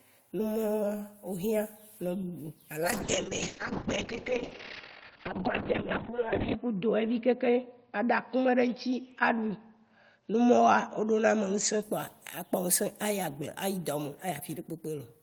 Numawo hiã nɛ ɖuɖu. Alo adémè, a gbĩ kekeŋ, a gbã adémèa ku lãvi ku doɛvi kekeŋ, aɖa akumɛ ɖé ŋ'tsi a ɖu. Numawo o dona ame ŋ'sĩ kpoa, akpɔ ŋ'sĩ a yi agblé a yi domɛ ayi afiɖékpékpé loo.